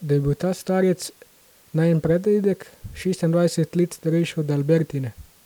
da je bil ta starec, najin pradedek, šestindvajset let starejši od Albertine.